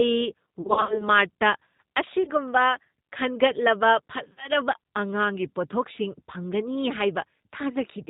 ꯑꯩ ꯋꯥꯜꯃꯥꯔꯠꯇ ꯑꯁꯤꯒꯨꯝꯕ ꯈꯟꯒꯠꯂꯕ ꯐꯖꯔꯕ ꯑꯉꯥꯡꯒꯤ ꯄꯣꯠꯊꯣꯛꯁꯤꯡ ꯐꯪꯒꯅꯤ ꯍꯥꯏꯕ ꯊꯥꯖꯈꯤꯗꯦ